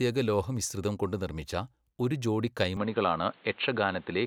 ലോഹമിശ്രിതം കൊണ്ട് നിർമ്മിച്ച, ഒരു ജോടി കൈമണികളാണ് യക്ഷഗാനത്തിലെ